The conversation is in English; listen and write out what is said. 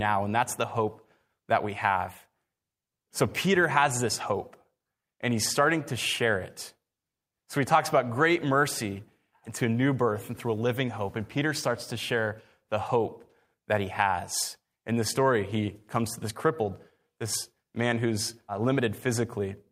now. And that's the hope that we have. So Peter has this hope, and he's starting to share it. So he talks about great mercy into a new birth and through a living hope. And Peter starts to share the hope that he has. In the story, he comes to this crippled, this man who's uh, limited physically,